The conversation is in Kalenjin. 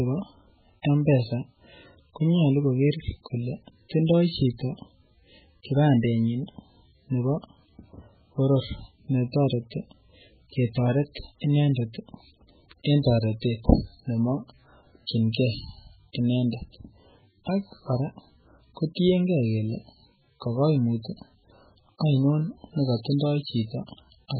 chebo mpesa ko nyolu kogeer kole tindoo chito kipandenyiin iih nebo boror netoreti ketoret inendet iih en toretet nemokyingee inendet, ak koraa kotiyengee kele kogoimuut iih ainon negotindo chito